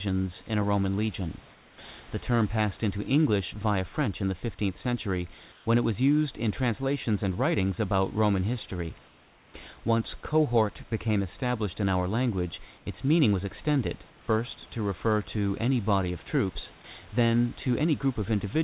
divisions in a Roman legion. The term passed into English via French in the 15th century, when it was used in translations and writings about Roman history. Once cohort became established in our language, its meaning was extended, first to refer to any body of troops, then to any group of individuals